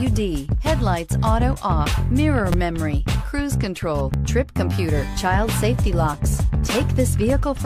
FWD, headlights auto off, mirror memory, cruise control, trip computer, child safety locks. Take this vehicle for